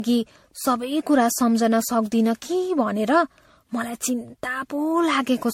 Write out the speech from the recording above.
लागि सबै कुरा सम्झन सक्दिनँ कि भनेर मलाई चिन्ता पो लागेको